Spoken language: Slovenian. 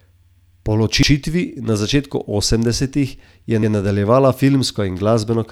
Po ločitvi, na začetku osemdesetih, je nadaljevala filmsko in glasbeno